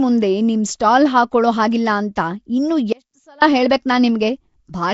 ಮುಂದೆ ನಿಮ್ ಸ್ಟಾಲ್ ಹಾಕೊಳೋ ಹಾಗಿಲ್ಲ ಅಂತ ಇನ್ನೂ ಹೇಳ್ಬೇಕ್‌ ನಾನ್ ನಿಮ್ಗೆ?! ಭಾಷೆ